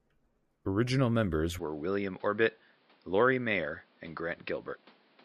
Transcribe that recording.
Original members were William Orbit, Laurie Mayer and Grant Gilbert.